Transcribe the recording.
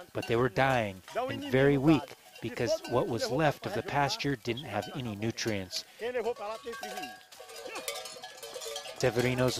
but they were dying and very weak because what was left of the pasture didn't have any nutrients. Severino's